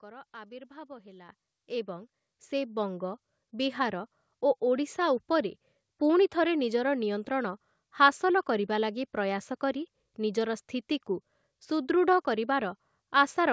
ଆବିର୍ଭାବ ହେଲା ଏବଂ ସେ ବଙ୍ଗ, ବିହାର ଓ ଓଡ଼ିଶା ଉପରେ ପୁଣିଥରେ ନିଜର ନିୟନ୍ତ୍ରଣ ହାସଲ କରିବା ଲାଗି ପ୍ରୟାସ କରି ନିଜର ସ୍ଥିତିକୁ ସୁଦୃଢ଼ କରିବାର ଆଶା